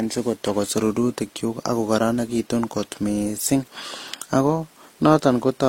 sikotogos rurutikyuk ak kokoronegitun kot mising ago noton